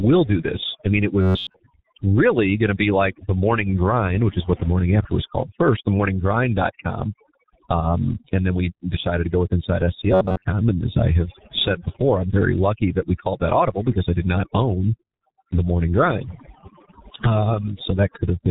we'll do this. I mean, it was really going to be like the morning grind, which is what the morning after was called first, the morninggrind.com. Um, and then we decided to go with InsideSTL.com. And as I have said before, I'm very lucky that we called that Audible because I did not own the morning grind. Um, so that could have been